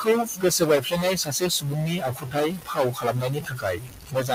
गोसो बायफ्लेनाय सासे सुबुंनि आखुथाय फाव खालामनायनि थाखाय मोजां